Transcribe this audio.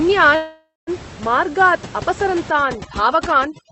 अन्यान् मार्गात् अपसरन्तान् धावकान् अहं द्वेष्मि।